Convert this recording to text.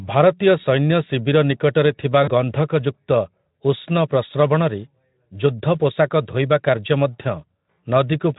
ଭାରତୀୟ ସୈନ୍ୟ ଶିବିର ନିକଟରେ ଥିବା ଗନ୍ଧକଯୁକ୍ତ ଉଷ୍ଣ ପ୍ରସ୍ରବଣରେ ଯୁଦ୍ଧ ପୋଷାକ ଧୋଇବା କାର୍ଯ୍ୟ ମଧ୍ୟ ନଦୀକୁ